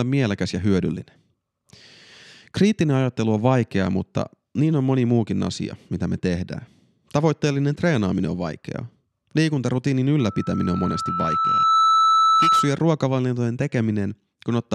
mielekäs ja hyödyllinen. Kriittinen ajattelu on vaikeaa, mutta niin on moni muukin asia, mitä me tehdään. Tavoitteellinen treenaaminen on vaikeaa. Liikuntarutiinin ylläpitäminen on monesti vaikeaa. Fiksujen ruokavalintojen tekeminen, kun ottaa